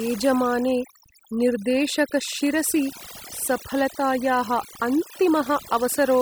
एजमाने निर्देशकशिरसि सफलतायाः अन्तिमः अवसरो‍ऽपि